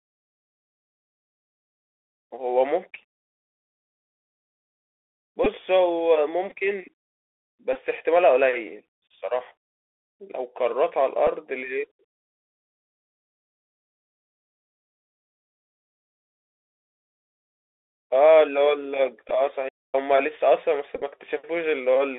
هو ممكن بص هو ممكن بس احتمالها قليل الصراحة لو كرات على الأرض اللي اه اللي هو ال... اه صحيح هما لسه أصلا ما ما اكتشفوش اللي هو